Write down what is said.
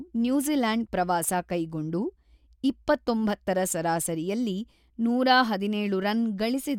New Zealand ಪ್ರವಾಸ ಕೈಗೊಂಡು, ೨೯ರ ಸರಾಸರಿಯಲ್ಲಿ ೧೧೭ರನ್ ಗಳಿಸಿದರು.